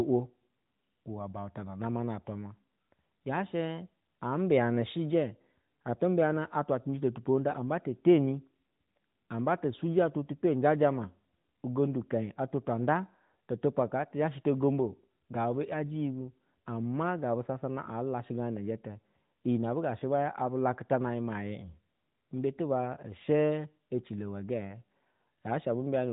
wo iwɛ ubauta na namanɛ atwamwa. Yaa shɛ aa mbeyanɛ ijɛ, atɛ mbeyanɛ atwa benjɛ to tupohonʒdo ambata teni. Ambata suji atwa tu pe njɛ ajamə ugondu ukenyɛ atwa tu anda tu tupa kaa te zha shi to gombo o. Gabu yajɛ iyi bu ama gabu sasana aa lashɛganan ije tɛ. Iyi ne abu gashe baya abu laketana ij maa yɛ i-j imbe tuba ishɛ icilo iwe gɛɛ? Yaa shɛ abu mbɛyanɛ